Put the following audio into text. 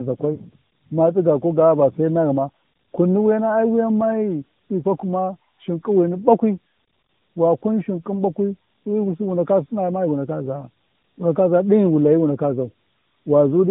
kwanʒakwi ma tsiga koga ba sai nghima, kume ni wuyana ai wuyan gu ye kumiya shin khin bakwi wa kum shinkin ɓakwi hyi Uu ndaka sinaa ma ghi wundaka ʒaa, wu ndaka ʒa ɗinghin wu layi wu nada zawu. Wa ʒuɗi